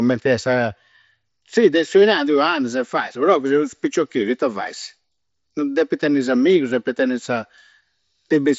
commenti è sa. Sì, de su inari, tui andasa e faisi. Però chi seusu piccioccheddu, itta faisi? Deppi tenni is ammigusu, deppi tenni sa. E